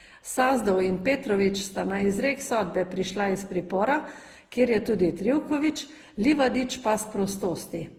Sazdov in Petrović sta na izrek sodbe prišla iz pripora, kjer je tudi Trivković, Livadić pa s prostosti.